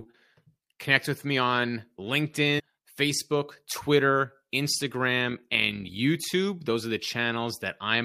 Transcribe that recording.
connect with me on LinkedIn Facebook, Twitter, Instagram, and YouTube. Those are the channels that I'm